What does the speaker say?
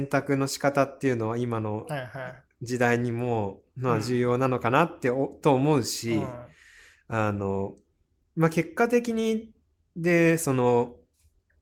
択の仕方っていうのは今の時代にも、まあ、重要なのかなって、うん、と思うし、うん、あのまあ、結果的にでその、